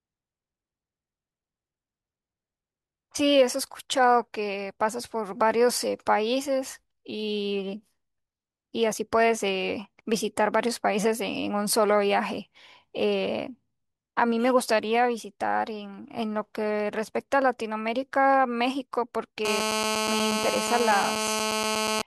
Sí, eso he escuchado que pasas por varios eh, países y, y así puedes eh, visitar varios países en, un solo viaje. Eh, A mí me gustaría visitar en, en lo que respecta a Latinoamérica, México, porque me interesan las,